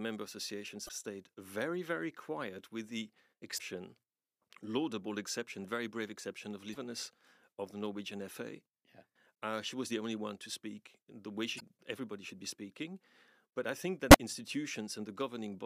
member associations, stayed very, very quiet, with the exception, laudable exception, very brave exception of Lise Klaveness of the Norwegian FA. Yeah. Uh, she was the only one to speak the way she should, everybody should be speaking. But I think that institutions and the governing